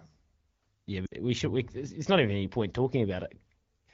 yeah, but we should. We, it's not even any point talking about it